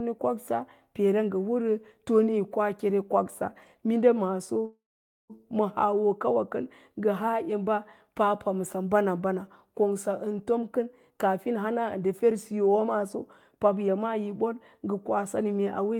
kwaksa peera ngə wərən tone yi koa kere kwaksa maaso ma haawo kawa kən ngə hoo tone yi emba paapamsa bana-bana kongsa ən tom kən, kaafin hana ndə fer siyawa maaso, papyamaa yi bol ngə koa sanii mee auya maa yi